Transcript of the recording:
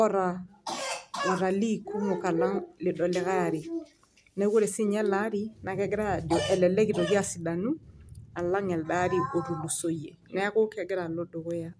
oota watalii kumok alang' ilido likai ari. Neeku ore siinye ele ari egirai aajo elelek itoki asidanu alang' elde ari otulusoyie. Neeku kegira alo dukuya